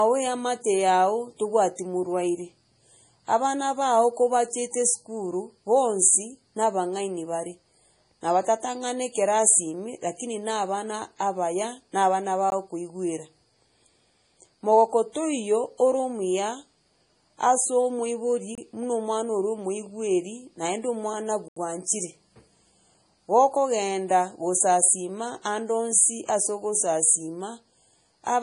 eamate yago tobwati morwaire, abana bago ko bachiete esukuru bonsi na abang'aini bare. Na abatatang'ana ekerasi ime, lakini na abana abaya, na abana bagokoigwera. Mogoko toiyo ore omuya ase omoibori muna omwana ore omoigweri naende omwana bwanchire gokogenda gosasima ande onsi ase ogosasima